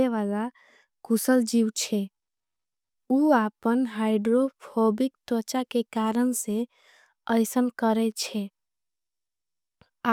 वाला कुसल जीव छे। उआपन हाइड्रोफोबिक त्रचा के कारण से ऐसन करे छे।